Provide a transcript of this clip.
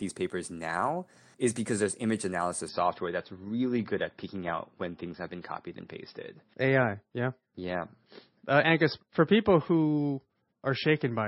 these papers now is because there's image analysis software that's really good at picking out when things have been copied and pasted. AI, yeah, yeah. Uh, Angus, for people who are shaken by